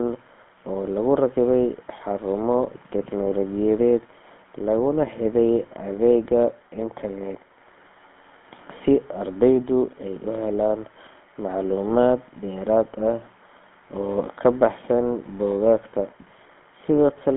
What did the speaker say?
oo lagu rakibay xarumo tiknoolajiyeed oo lagu xirribay adeegga internet-ka, si ardaydu u helaan macluumaad dheeraad ah oo ka baxsan buugaagta. Sidoo kale,